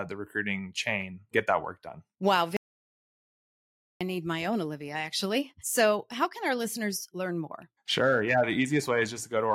the recruiting chain get that work done. Wow, very need my own Olivia, actually. So, how can our listeners learn more? Sure. Yeah. The easiest way is just to go to our